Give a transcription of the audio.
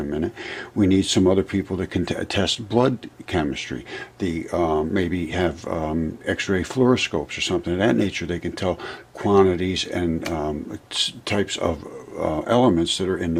minute. We need some other people that can t- test blood chemistry. The um, maybe have um, X-ray fluoroscopes or something of that nature. They can tell quantities and um, types of uh, elements that are in the